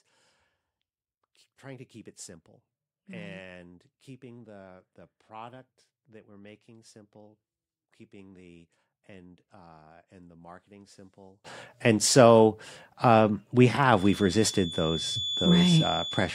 trying to keep it simple mm. and keeping the the product that we're making simple, keeping the and uh, and the marketing simple, and so um, we have we've resisted those those right. uh, pressures